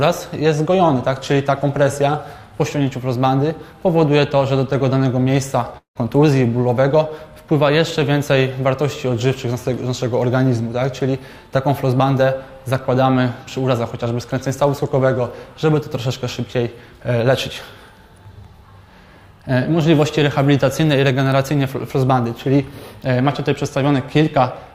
uraz jest zgojony, tak? czyli ta kompresja po ściągnięciu frostbandy powoduje to, że do tego danego miejsca kontuzji bólowego wpływa jeszcze więcej wartości odżywczych z naszego, organizmu, tak? czyli taką frostbandę zakładamy przy urazach chociażby skręceń stału skokowego, żeby to troszeczkę szybciej leczyć. E, możliwości rehabilitacyjne i regeneracyjne frostbandy, czyli e, macie tutaj przedstawione kilka,